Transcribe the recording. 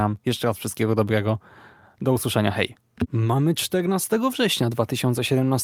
Jeszcze raz wszystkiego dobrego. Do usłyszenia. Hej. Mamy 14 września 2017